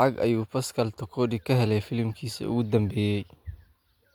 lacag ah ayuu Pascal Tokodi ka helay filimkiisii ​​ugu dambeeyay